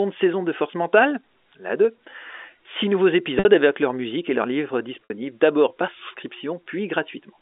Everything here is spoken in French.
saison de Force Mentale, la 2. Six nouveaux épisodes avec leur musique et leurs livres disponibles d'abord par souscription puis gratuitement.